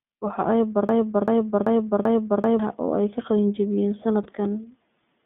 Waxa ay barteen oo ay ka qalin jabiyeen sanadkan.